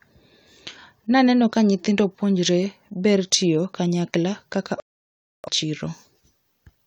Naneno ka nyithindo puonjre ber tiyo kanyakla kaka chiro.